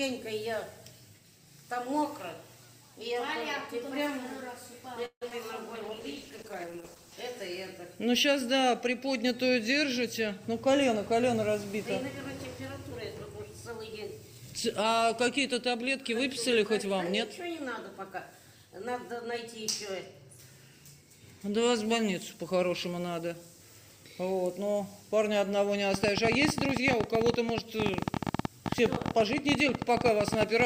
я там мокро. Ну сейчас, да, приподнятую держите, ну колено, колено разбито. Да и, наверное, температура, это может целый день. А какие-то таблетки выписали хоть хочу. вам, да нет? ничего не надо пока, надо найти еще да вас в больницу по-хорошему надо. Вот, но парня одного не оставишь. А есть, друзья, у кого-то, может, все э, пожить недельку, пока вас на операцию